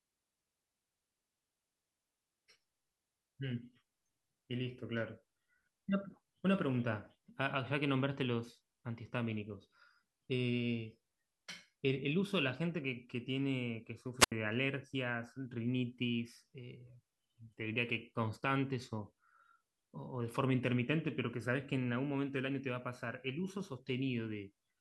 Mm, Y listo, claro. Una, una pregunta, a- a- ya que nombraste los antihistamínicos. eh, El, el uso de la gente que, que tiene, que sufre de alergias, rinitis, eh, te diría que constantes o, o de forma intermitente, pero que sabes que en algún momento del año te va a pasar, el uso sostenido de